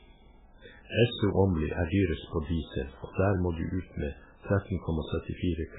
Esso Åmli er dyrest på diesel, og der må du ut med 13,74